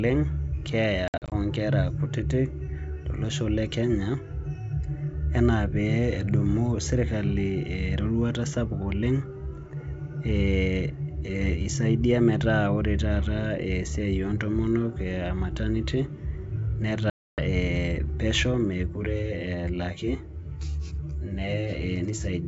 oleng keeya onkera kutitik tolosho le Kenya, enaa pee edumu sirkali eroruata sapuk oleng, isaidia metaa ore taata esiai ontomonok maternity, netaa pesho mekure elaki, nisaidia